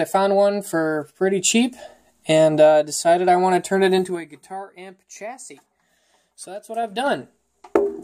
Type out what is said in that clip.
I found one for pretty cheap and uh, decided I want to turn it into a guitar amp chassis. So that's what I've done.